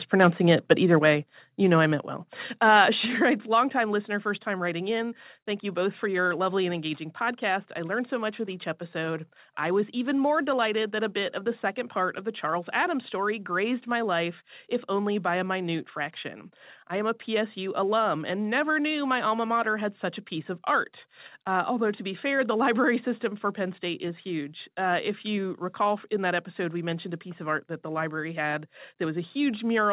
mispronouncing it. But either way, you know I meant well. Uh, she writes, "Longtime listener, first time writing in. Thank you both for your lovely and engaging podcast. I learned so much with each episode. I was even more delighted that a bit of the second part of the Charles Addams story grazed my life, if only by a minute fraction. I am a PSU alum and never knew my alma mater had such a piece of art. Uh, although to be fair, the library system system for Penn State is huge. Uh, if you recall in that episode, we mentioned a piece of art that the library had. There was a huge mural,